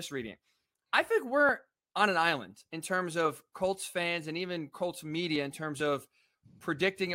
misreading. It. I think we're on an island in terms of Colts fans and even Colts media in terms of predicting